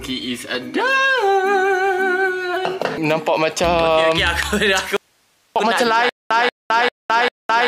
Topoki is a done. Nampak macam... Okay, okay, aku, aku macam lain,